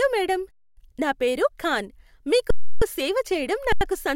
madam, నా పేరు ఖాన్, మీకు సేవ చేయడం నాకు